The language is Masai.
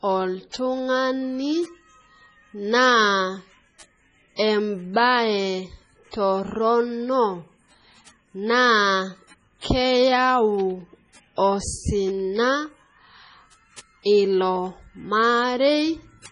oltungani naa embae torono naa keyau osina ilo marei